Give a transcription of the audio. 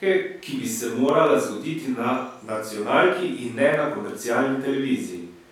ki bi se morala zgoditi na nacionalki, in ne na komercialni televiziji.